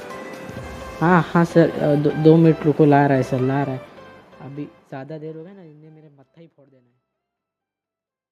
हाँ हाँ सर दो, दो मिनट रुको ला रहा है सर ला रहा है अभी ज़्यादा देर हो गया ना इन्हें मेरे मत्था ही फोड़ देना है